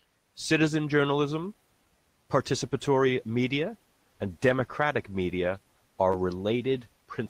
Citizen journalism, participatory media and democratic media are related